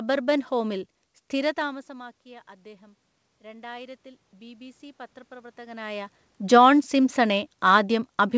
suburban ഹോമിൽ സ്ഥിരതാമസമാക്കിയ അദ്ദേഹം രണ്ടായിരത്തില്‍ ബിബിസി പത്രപ്രവർത്തകനായ ജോൺ സിംപ്സണെ ആദ്യം